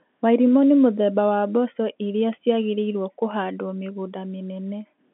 Wairimũ nĩ mũthemba wa mboco irĩa ciagĩrĩirwo kũhandwo mĩgũnda mĩnene.